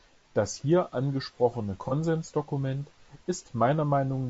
Das hier angesprochene Konsensdokument ist meiner Meinung